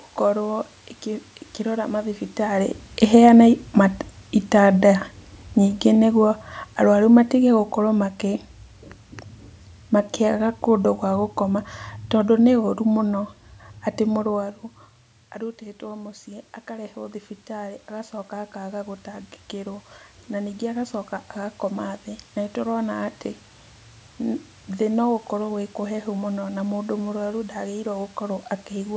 gũkorũo ĩkĩ, ĩkĩroraga mathibitarĩ, ĩheane ita matanda nyingĩ nĩgũo arwarũ matige gũkorwo makĩ makĩaga kũndũ gwa gũkoma, tondũ nĩũrũ mũno atĩ mũrwarũ arũtĩtũo mũciĩ akarehũo thibitarĩ, agacoka akga gũtangĩkĩrwo, na ningĩ agacoka agakoma thĩ . Na nĩtũrona atĩ thĩ nogũkorũo kũrĩ kũhehũ mũno na mũndũ mũrwarũ ndagĩrĩirũo nĩ gũkorũo akũigũa